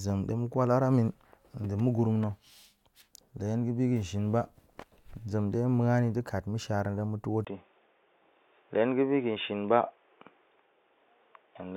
zem ɗe ma̱ kwal aram yi nɗa̱ mugurum na̱, la hen ga̱ bi ga̱n shin ba, hen zem ɗe ma̱a̱n ni ɗe kat ma̱shar na̱ ɗe ma̱ twot ta̱, la hen ga̱ bi ga̱n shin ba, hen